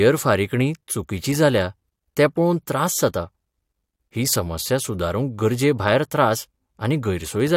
फारीकणी चुकीची जाल्या तें पळोवन त्रास जाता. ही समस्या सुदारूंक गरजे भायर त्रास आनी गैरसोय